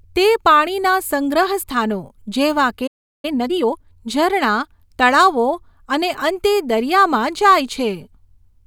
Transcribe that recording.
તે પાણીના સંગ્રહ સ્થાનો જેવા કે નદીઓ, ઝરણા, તળાવો, અને અંતે દરિયામાં જાય છે.